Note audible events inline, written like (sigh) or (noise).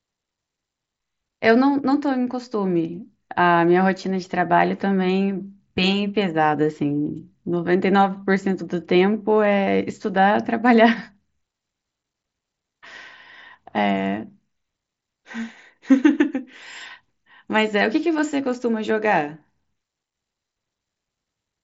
Eu não, não tô em costume. A minha rotina de trabalho também bem pesada, assim. Noventa e nove por cento do tempo é estudar, trabalhar. (laughs) (laughs) Mas é, o que que você costuma jogar?